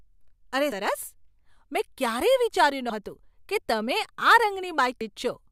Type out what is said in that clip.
અરે, સરસ! મેં ક્યારેય વિચાર્યું નહોતું કે તમે આ રંગની બાઇક ખરીદશો.